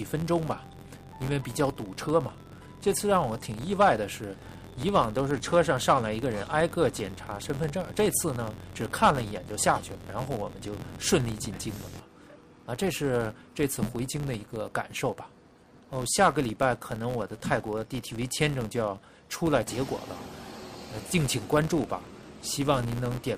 分钟吧，因为比较堵车嘛。这次让我挺意外的是，以往都是车上上来一个人挨个检查身份证，这次呢只看了一眼就下去了，然后我们就顺利进京了。啊，这是这次回京的一个感受吧。哦，下个礼拜可能我的泰国 D T V 签证就要出来结果了，呃，敬请关注吧。希望您能点